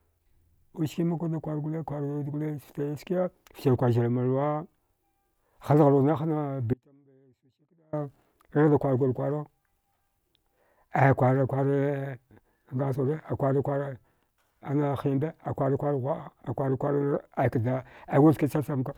wiski makwuda kwargole kwarwiwad goliftske fchil kwaziran mluwa haldgharwud nahana kda ghighda kwargurkwara, akwarrakwar ngathaghure akwarrakwar hiba akwarrakwar ghwa. a akwarrkwar ai kda aiwiska chachamka.